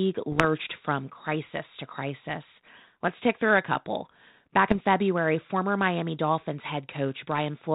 lurched from crisis to crisis. Let's tick through a couple. Back in February, former Miami Dolphins head coach Brian